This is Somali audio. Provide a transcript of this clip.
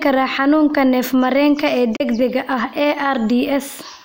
karaa xanuunka neef-mareenka ee degdega ah (ARDS)?